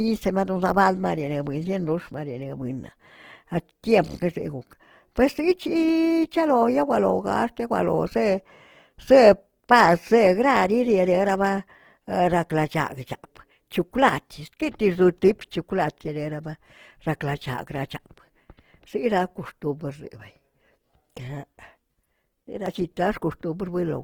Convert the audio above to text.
manodose balweeribuin yendox barenineꞌ buennaꞌ atiempkereꞌok puestiichiꞌi chaloꞌyawoꞌ alogaꞌ guewaloseg zeb pasb zee graag iririgaragraba araklachaꞌgchaꞌ, ̱c̱huklati kitirortipch chkulati kwalteereba raklachakꞌ krachap siraꞌa poxtoberzeebey rachitaꞌxkog burbelowꞌgch.